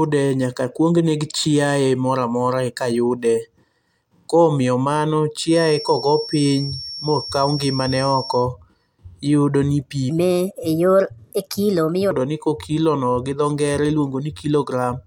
yude nyaka kuong neg chieye mora mora eka yude koro miyo mano chiaye kogo piny mokau ngimane oko iyudo ni ipime e yor e kilo miyudoni ko kilono gi tho ngere iluongo ni kilogram